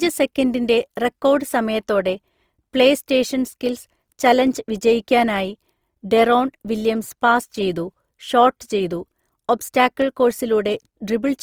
സെക്കൻഡിന്റെ record സമയത്തോടെ PlayStation skills challenge വിജയിക്കാനായി Deron Williams pass ചെയ്തു, ഷോട്ട് ചെയ്തു, ഒബ്‌സ്റ്റാക്കിൾ കോഴ്‌സിലൂടെ ഡ്രിബിൾ